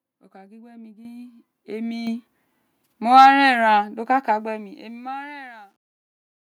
gin gbemí gin emr, mo wa ra eñan do kaka bemr emi ma ng eran